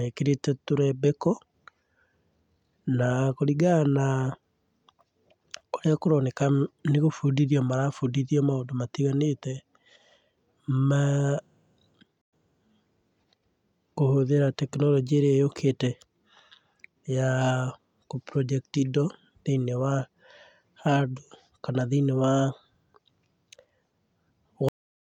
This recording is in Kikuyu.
mekĩrĩte tũrembeko, na kũrĩngana na ũrĩa kũroneka nĩ gũbundithio marabundithio maũndũ matiganĩte ma kũhũthĩra tekinoronjĩ ĩrĩa yũkĩte ya gũ project indo thĩiniĩ wa handũ, kana thĩiniĩ wa